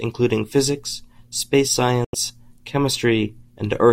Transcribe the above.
including physics, space science, chemistry, and Earth